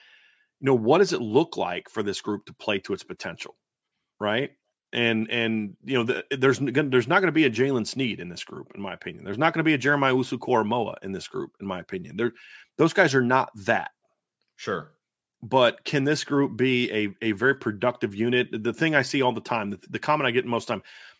you know, what does it look like for this group to play to its potential? Right and and you know the, there's there's not going to be a Jalen Snead in this group, in my opinion. There's not going to be a Jeremiah Owusu-Koramoah in this group, in my opinion. There, those guys are not that. Sure. But can this group be a, a very productive unit? The thing I see all the time, the, the comment I get most time,